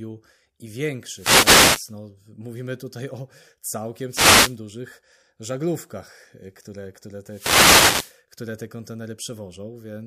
i większych, tak? Więc no, mówimy tutaj o całkiem, całkiem dużych żaglówkach, które, które, te, kontenery, które te kontenery przewożą,